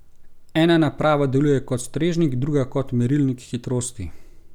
Ena naprava deluje kot strežnik, druga kot merilnik hitrosti.